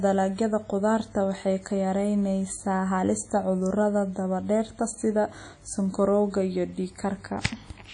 dalagyada khudaarta waxay yaraynaysaa halista cudurrada daba dheeraada sida sonkorowga iyo dhiig karka.